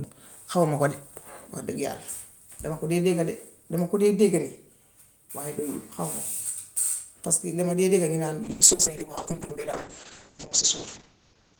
di xam wa ko de wax dëgg yàlla. Dama ko dee dégg de dama ko dee dégg de waaye dey xaw ma ko paska dama dee dégg ñu naan, soose yi di naan kuntu mbelan muŋ si suuf.